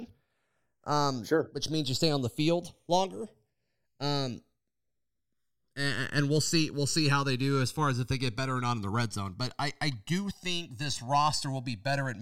Um, sure, which means you stay on the field longer. Um, and, and we'll see we'll see how they do as far as if they get better or not in the red zone. But I I do think this roster will be better at